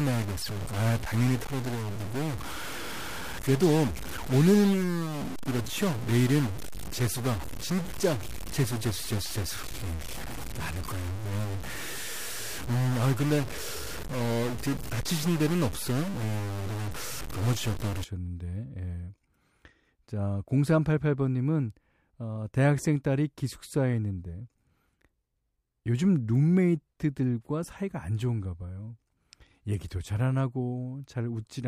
털어내야겠습니다. 아, 당연히 털어드려야 되고요. 그래도 오늘 이렇죠. 내일은 재수가 진짜 재수, 재수, 재수, 재수. 예. 많을 거예요. 예. 음, 아, 근데, 어, 그, 다치신 데는 없어요? 어, 오다가 넘어지셨다 그러셨는데, 예. 자, 0388번님은, 어, 대학생 딸이 기숙사에 있는데, 요즘 룸메이트들과 사이가 안 좋은가 봐요. 얘기도 잘 안 하고 잘 웃질